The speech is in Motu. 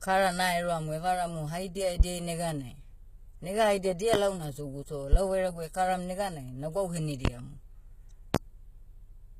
kara na heroamu evaramu haidia ediai neganai, nega haidia dia lau natugu toh lau vairaguai ekaram neganai nagwau henidiamu.